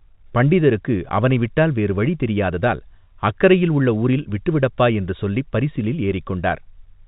பண்டிதருக்கு அவனை விட்டால் வேறு வழி தெரியாததால் அக்கரையில் உள்ள ஊரில் விட்டு விடப்பா என்று சொல்லிப் பரிசலில் ஏறிக்கொண்டார்.